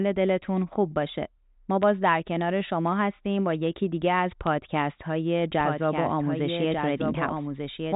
دلتون خوب باشه ما باز در کنار شما هستیم با یکی دیگه از پادکست های جذاب و آموزشی تریدینگ هاوس